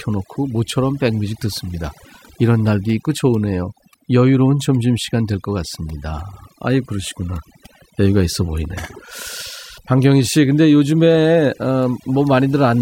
모처럼 백뮤직 듣습니다. 이런 날도 있고 좋으네요. 여유로운 점심시간 될 것 같습니다. 아유, 그러시구나. 여유가 있어 보이네요. 방경희 씨, 근데 요즘에, 어, 뭐 많이들 안